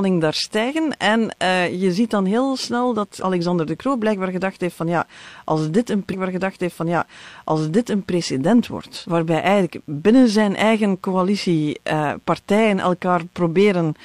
daar stijgen. En eh, je ziet dan heel snel dat Alexander de Croo blijkbaar gedacht heeft van ja, als dit een precedent wordt, waarbij eigenlijk binnen zijn eigen coalitie eh, partijen elkaar proberen